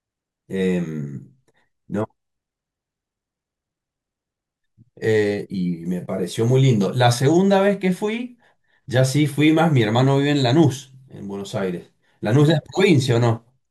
Eh, eh, y me pareció muy lindo. La segunda vez que fui, ya sí fui más, mi hermano vive en Lanús, en Buenos Aires. ¿Lanús es provincia o no?